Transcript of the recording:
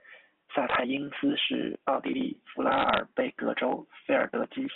萨泰因斯是奥地利福拉尔贝格州费尔德基